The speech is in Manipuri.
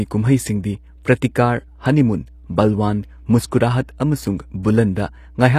ꯀꯨꯝꯍꯩꯁꯤꯡꯗꯤ ꯄ꯭ꯔꯇꯤꯀꯥꯔ, ꯍꯅꯤꯃꯨꯟ, ꯕꯜꯋꯥꯟ, ꯃꯨꯁꯀꯨꯔꯥꯍꯠ, ꯑꯃꯁꯨꯡ ꯕꯨꯂꯟꯗ ꯉꯥꯢꯍꯥꯛ